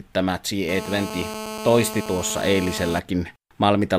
tämä g 20 toisti tuossa eiliselläkin Malmitalon